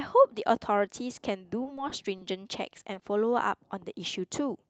hope the authorities can do more stringent checks and follow up on the issue too